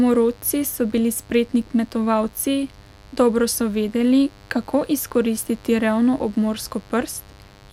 Domorodci so bili spretni kmetovalci, dobro so vedeli, kako izkoristiti revno obmorsko prst,